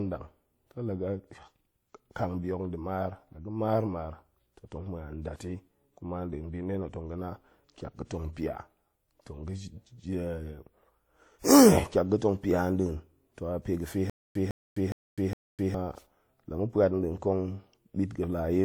an ɗang, sai laga̱ kang bi hok nda̱ maar, la ga̱ maar maar toh tong ma̱an ndate, kuma nɗin bi nɗe na̱ tong ga̱ na ƙiak ga̱ tong pia, tong ga̱, ƙiak ga̱ tong pia nɗin, toh a pe ga̱fe la ma̱ puat nɗin ƙong ɓit ga̱ laa